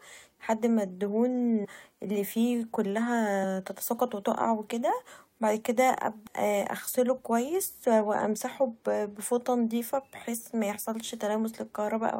لحد ما الدهون اللي فيه كلها تتساقط و تقع و كدا بعد كدا أبدا اغسله كويس وامسحه بفوطه نضيفه بحيث ميحصلش تلامس للكهرباء او